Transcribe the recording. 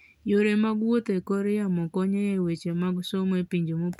Yore mag wuoth e kor yamo konyo e weche mag somo e pinje